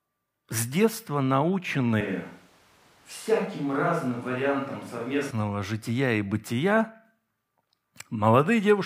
с детства наученные всяким разным вариантом совместного жития и бытия – Молодые девушки,